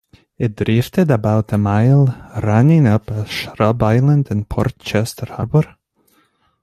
It drifted about a mile, running up on Scrub Island in Port Chester harbor.